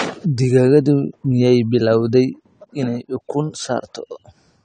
Digaagadu miyay bilawday inay ukun saarto?